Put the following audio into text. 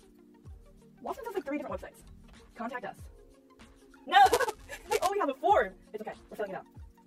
Wallace's has like three different websites. Contact us. No, they only have a form. It's okay, we're filling it out.